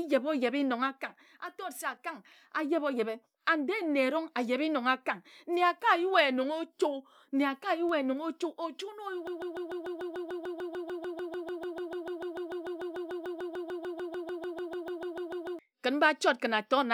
yebhe o yebhe nong akong. A wut se akang a yebha a yebhe an dee nne erong a yebhe nong akang. Nne a ka yue nong, nne a ka yue nong ochu. ochu na o yua kən mba chot kən a to nna